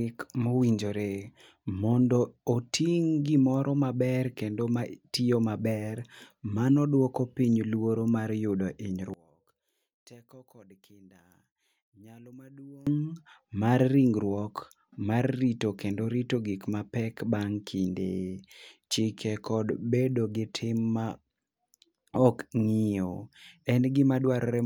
mowinjore. Mondo oting' gimoro maber kendo matiyo maber mano duoko piny luoro mar yudo hinyruok. Teko kod kinda. Nyalo maduong' mar ringruok mar rito kendo rito gik mapek bang' kinde. Chike kod bedo gi tim maok ng'iyo. En gima dwarore